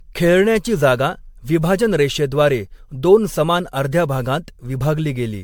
खेळण्याची जागा 'विभाजन रेषे' द्वारे दोन समान अर्ध्या भागांत विभागली गेली.